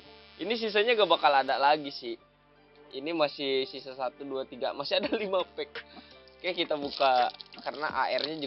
ini sisanya gak bakal ada lagi sih ini masih sisa 1, 2, 3 masih ada 5 pack oke kita buka karena AR nya